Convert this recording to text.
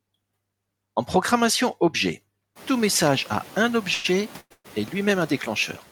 En programmation objet, tout message à un objet est lui-même un déclencheur.